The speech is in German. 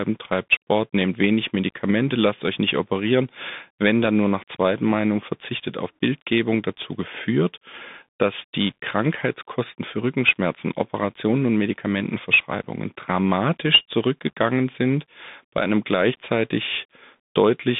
treibt Sport, nehmt wenig Medikamente, lasst euch nicht operieren. Wenn dann nur nach zweiten Meinung verzichtet auf Bildgebung dazu geführt, dass die Krankheitskosten für Rückenschmerzen, Operationen und Medikamentenverschreibungen dramatisch zurückgegangen sind bei einem gleichzeitig deutlich